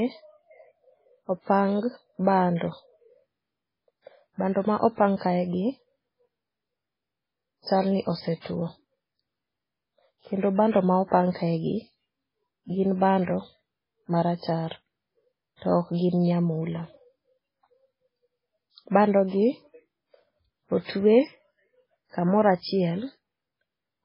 opang bando bando ma opang kae gi chal ni osetwo kendo bando ma opang kae gi gin bando marachar tok gin nyamula. Bando gi otwe kamorachiel